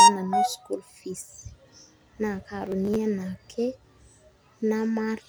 nanu schoolfees namata